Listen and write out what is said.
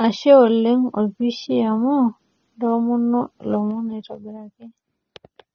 Ashe oleng' olpishi amu intoomono lomon aitobiraki.